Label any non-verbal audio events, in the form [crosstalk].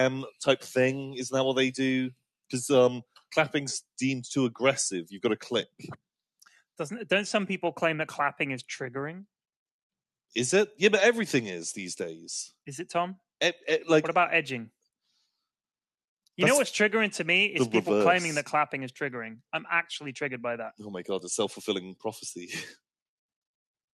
type thing? Isn't that what they do? Because um, clapping's deemed too aggressive. You've got to click. Doesn't don't some people claim that clapping is triggering? Is it? Yeah, but everything is these days. Is it, Tom? E- e- like what about edging? You know what's triggering to me is people reverse. claiming that clapping is triggering. I'm actually triggered by that. Oh my god, a self fulfilling prophecy. [laughs]